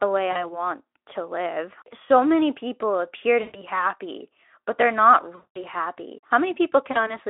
the way want to live. So many people appear happy, but they're not happy. How many people can honestly